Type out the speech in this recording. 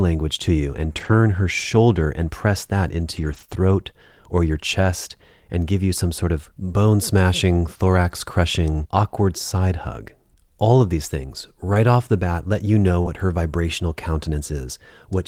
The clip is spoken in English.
language to you and turn her shoulder and press that into your throat or your chest and give you some sort of bone smashing, thorax crushing, awkward side hug. All of these things, right off the bat, let you know what her vibrational countenance is, what